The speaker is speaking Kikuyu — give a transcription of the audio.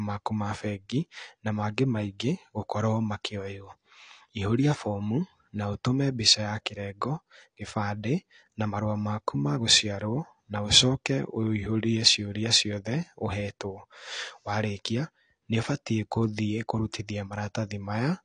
maku ma bengi na mangĩ maingĩ gũkorwo makĩoywo. Ihúũria fomu na ũtũme mbica ya kĩrengo, gĩbandĩ na marũa maku ma gũciarwo na ũcoke ũihũrie ciũria ciothe ũhetwo. Warĩkia nĩ ũbatiĩ gũthiĩ kũrutithia maratathi maya